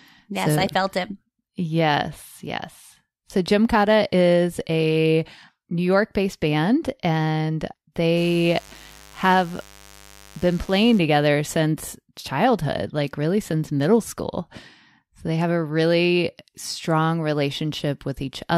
Yes, so, I felt him. Yes, yes. So Gymkata is a New York based band, and they have been playing together since childhood, like really since middle school. So they have a really strong relationship with each